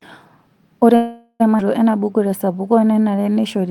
Ore emanaroto enabuku tesapuko nenare neishori